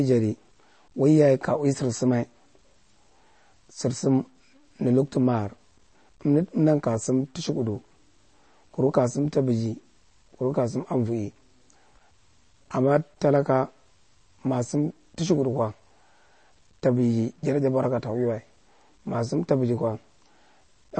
jadi wai yaye ka ui sarsama, sarsam nir loktu mahar, amdi amdan ka sam tashukud, kunu ka sam ta baji, kum ka sam anvu’i. amma talaka maya sam toshkud kuwa tabaji sada jadi daadra kaya ta u’i wa. Maya sam ta baji